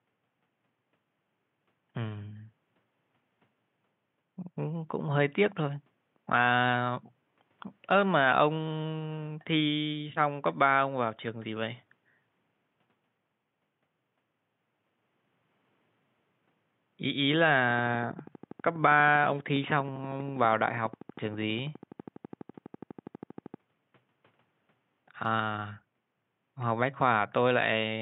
ừ, cũng, cũng hơi tiếc thôi mà ơ mà ông thi xong cấp 3 ông vào trường gì vậy ý ý là cấp 3 ông thi xong ông vào đại học trường gì à học bách khoa tôi lại